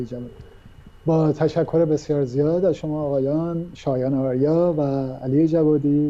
جمعه. با تشکر بسیار زیاد از شما آقایان شایان آریا و علی جوادی